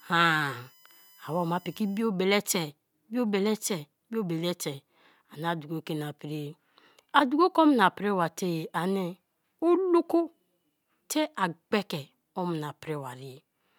haaa, a woma piki biobele te, bio belete, bie belete ani duko kenia priye a duko ke omna priba te je anie oloko te a gbee ke omna pribari ye